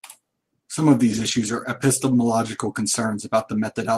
Some of these issues are epistemological concerns about the methodology